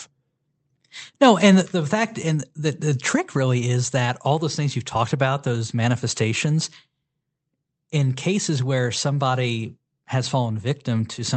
No, and the fact and the, the trick really is that all those things you've talked about, those manifestations, in cases where somebody has fallen victim to some